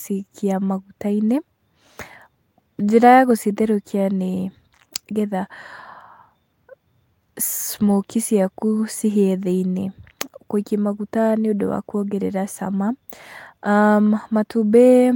ũgacikia maguta-inĩ. Njĩra ya gũcitherũkia nĩ getha smokie ciaku cihĩe thĩi-niĩ, gũikia maguta nĩ ũndũ wa kuongerera cama. Matumbĩ